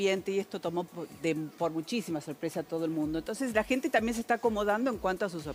ambiente y esto tomó por muchísima sorpresa a todo el mundo. Entonces, la gente también se está acomodando en cuanto a sus